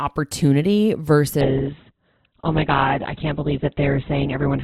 opportunity versus oh my god i can't believe that they're saying everyone